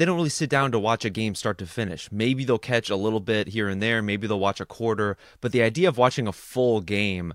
they don't really sit down to watch a game start to finish. Maybe they'll catch a little bit here and there, maybe they'll watch a quarter, but the idea of watching a full game,